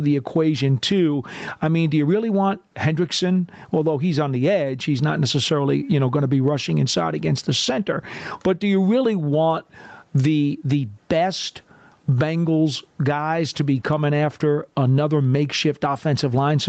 the equation too. I mean, do you really want Hendrickson? Although he's on the edge, he's not necessarily, you know, going to be rushing inside against the center. But do you really want the the best Bengals guys to be coming after another makeshift offensive line